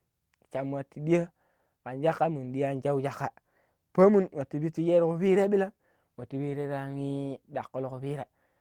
shan muatu ɗia kan shakka min ɗian an shau shakka pomun wattu pittu shero kupirai billan watu ɗiaro an ii dakulu kupira